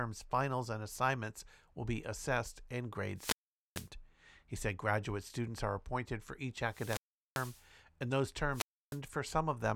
terms finals and assignments will be assessed and grades He said graduate students are appointed for each and those terms for some of them